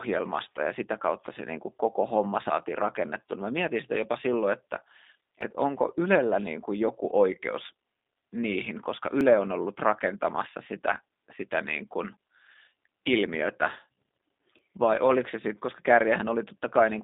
ohjelmasta ja sitä kautta se niin kuin koko homma saatiin rakennettu, niin mä mietin sitä jopa silloin, että, että onko Ylellä niin kuin joku oikeus niihin, koska Yle on ollut rakentamassa sitä, sitä niin kuin – ilmiötä? Vai oliko se sitten, koska Kärjähän oli totta kai niin